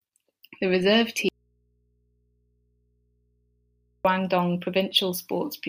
The reserve teams Guangdong Provincial Sports